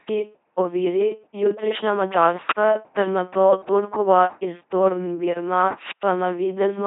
oviri, jutrišnja madžarska ter nato torkova iz Dornbirna, sta navidezno